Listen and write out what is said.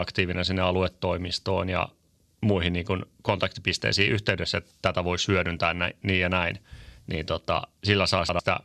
aktiivinen sinne aluetoimistoon ja muihin niin kuin kontaktipisteisiin yhteydessä, että tätä voisi hyödyntää näin, niin ja näin, niin tota, sillä saadaan sitä